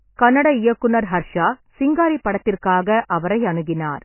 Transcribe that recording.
கன்னட இயக்குனர் ஹர்ஷா சிங்காரி படத்திற்காக அவரை அணுகினார்.